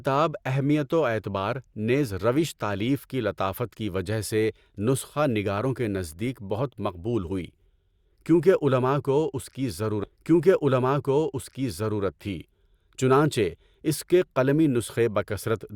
کتاب اہمیت و اعتبار نیز روش تالیف کی لطافت کی وجہ سے نسخہ نگاروں کے نزدیک بہت مقبول ہوئی کیونکہ علماء کو اس کی ضرورت تھی، چنانچہ اس کے قلمی نسخے بکثرت